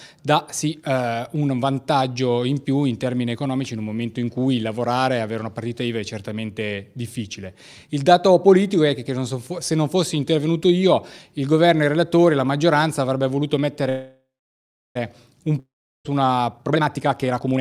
dà sì eh, un vantaggio vantaggio in più in termini economici in un momento in cui lavorare e avere una partita IVA è certamente difficile. Il dato politico è che se non fossi intervenuto io, il governo, i relatori, la maggioranza avrebbe voluto mettere un su una problematica che era comune